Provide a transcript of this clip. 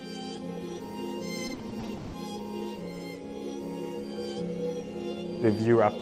The view up